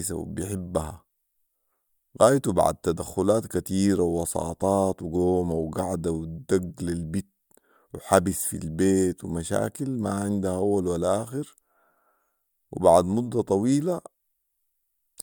وبيحبها غايتوا بعد تدخلات كتيره ووساطات وقومه وقعده ودق للبت وحبس في البيت ومشاكل ما عندها اول ولا اخر و بعد مده ما طويله